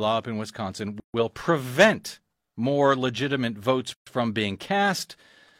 law up in Wisconsin, will prevent more legitimate votes from being cast